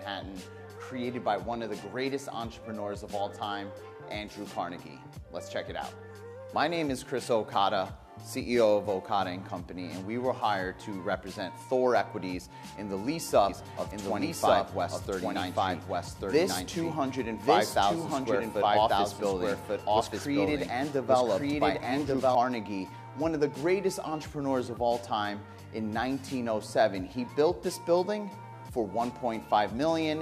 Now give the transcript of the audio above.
Manhattan created by one of the greatest entrepreneurs of all time, Andrew Carnegie. Let's check it out. My name is Chris Okada, CEO of Okada and Company, and we were hired to represent Thor Equities in the lease up of 25 West 39th Street. This 205,000 square foot office building was created and developed by Andrew Carnegie one of the greatest entrepreneurs of all time in 1907. He built this building for 1.5 million